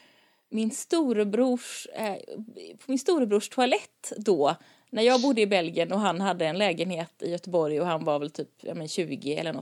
min, storebrors, eh, på min storebrors toalett då när jag bodde i Belgien och han hade en lägenhet i Göteborg och han var väl typ ja, men 20 eller